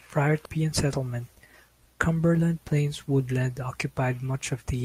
Prior to European settlement, Cumberland Plains Woodland occupied much of the